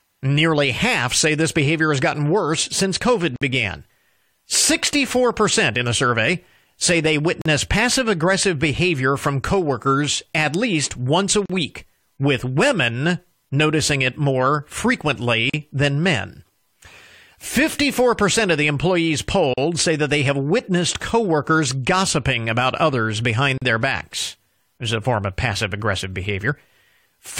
Nearly half say this behavior has gotten worse since COVID began. 64% in the survey say they witness passive aggressive behavior from coworkers at least once a week, with women noticing it more frequently than men. 54% of the employees polled say that they have witnessed coworkers gossiping about others behind their backs It's a form of passive aggressive behavior.